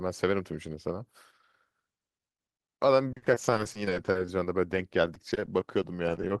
Ben severim Timuçin Esen'i. Adam birkaç sahnesini yine televizyonda böyle denk geldikçe bakıyordum yani.